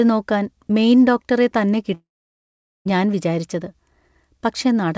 നോക്കാൻ മെയിൻ ഡോക്ടറെ തന്നെ കിട്ടും ഞാൻ വിചാരിച്ചത്; പക്ഷെ